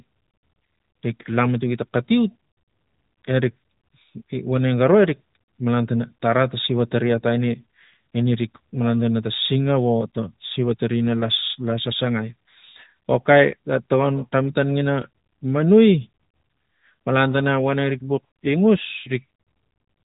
rik- rik lamatuki tang xatiut erik voneng ga ro erik malan tana tara ta siva tari ata ina- ina rik malan tana tang singa vo ta siva tari ata inaina rik malan tana tang tagon xematan ngina manui malan tana voneng rikbuk ingus rik-